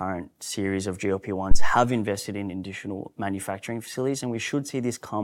current series of GLP-1s, have invested in additional manufacturing facilities, and we should see this come